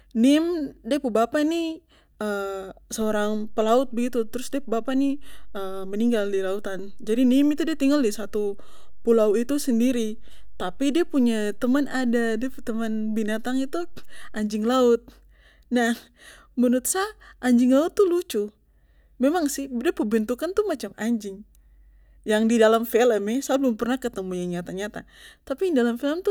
nim de pu bapa ini seorang pelaut begitu trus de pu bapa ni meninggal di lautan jadi nim itu de tinggal di satu pulau itu sendiri tapi de punya teman ada de punya teman binatang itu anjing laut nah menurut sa anjing laut itu lucu memang sih de pu bentukan itu macam anjing yang di dalam film sa belum pernah ketemu yang nyata nyata tapi yang dalam film tuh